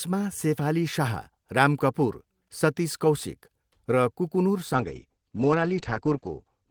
सेफाली शाह, राम कपुर, सतिस कौसिक र कुकुनुरसँगै मोनाली ठाकुरको